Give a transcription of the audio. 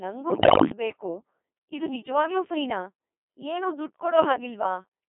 ನಂಗೂ ಗ್ಲೋವ್ಸ್ ಬೇಕು. ಇದು ನಿಜ್ವಾಗ್ಲೂ ಫ್ರೀನಾ? ಏನೂ ದುಡ್ಡ್‌ ಕೊಡೋ ಹಾಗಿಲ್ವಾ?